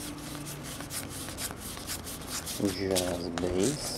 The